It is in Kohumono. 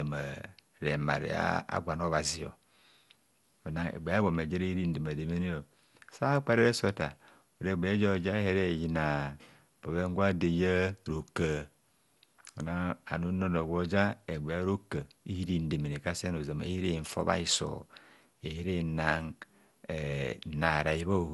remare a'gwan obhazi ona egbe hebhome jere irindema demene sa kparare ase otar ora egba joja ehere yina bhoven gwado eyaa rokar, ona anum nna onor gwo ja egba roka irindemene kasen ozama iri infor bha hiso ihiri inang nrarai bha o